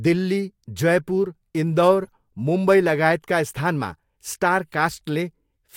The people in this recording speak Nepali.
दिल्ली, जयपुर, इन्दौर, मुम्बई लगायतका स्थानमा स्टारकास्टले